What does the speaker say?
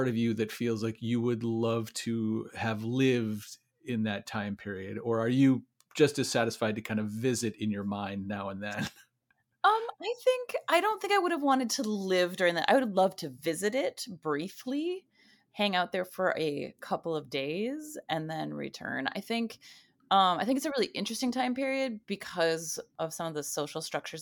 of you that feels like you would love to have lived in that time period. Or are you just as satisfied to kind of visit in your mind now and then? Um, I think I don't think I would have wanted to live during that. I would love to visit it briefly, hang out there for a couple of days, and then return. I think um, I think it's a really interesting time period because of some of the social structures